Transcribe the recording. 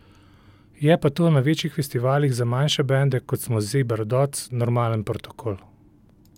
Je pa to na večjih festivalih za manjše bende, kot smo Zebra Dots, normalen protokol.